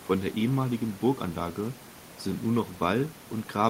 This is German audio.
Von der ehemaligen Burganlage sind nur noch Wall- und